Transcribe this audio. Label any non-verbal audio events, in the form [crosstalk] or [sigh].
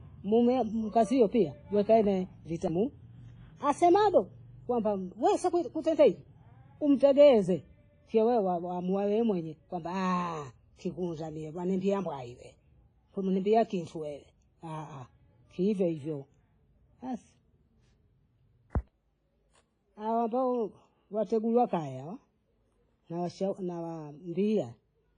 mkazio pia mwekane vitamu, asemado kwamba we sikukutendia hivyo, umtegeze [hesitation] kiwawe wamla we mwenye kwamba [hesitation] kikunja mie banambia mbai wee, hunaniambia kitu wee [hesitation] kihivyo hivyo basi, [hesitation] ambao wategulwa kaya [hesitation] nawaambia,